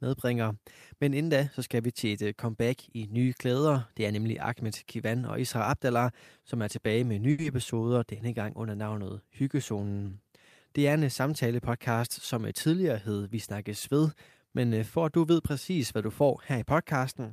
medbringer. Men inden da, så skal vi til et comeback i nye klæder. Det er nemlig Ahmed Kivan og Isra Abdallah, som er tilbage med nye episoder, denne gang under navnet Hyggezonen. Det er en samtale-podcast, som tidligere hed Vi snakkes ved, men for at du ved præcis, hvad du får her i podcasten,